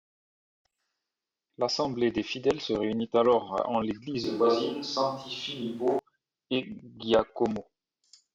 L'assemblée des fidèles se réunit alors en l'église voisine Santi Filippo e Giacomo.